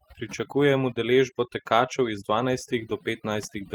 Pričakujem udeležbo tekačev iz dvanajstih do petnajstih